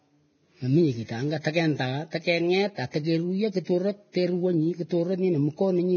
meminyeh kitangah teken ndaah teke ngat aah tekeruyoh kitorot te ruwahnyih ki torot nyini mukoninyih